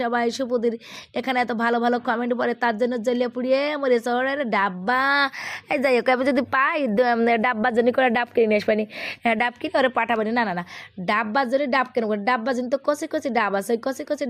সবাই সুপুদির এখানে এত ভালো ভালো ভালো কমেন্ট পড়ে তার জন্য জ্বলিয়ে পুড়িয়ে মরে শহরের ডাব্বা যাই হোক আমি যদি পাই ডাব্বার জন্য করে ডাব কিনে আসবে হ্যাঁ ডাব কিনে ওরা পাঠাবানি না না না ডাব্বার জন্য ডাব কেন করে ডাব্বার জন্য তো কষে কষে ডাব আছে কষে কষে